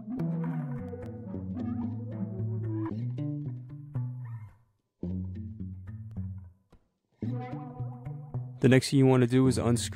The next thing you want to do is unscrew